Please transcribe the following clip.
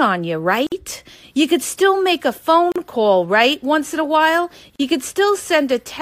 on you, right? You could still make a phone call, right? Once in a while. You could still send a